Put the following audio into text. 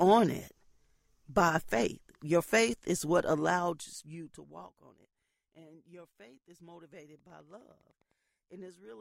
on it by faith. Your faith is what allows you to walk on it. And your faith is motivated by love. And it's really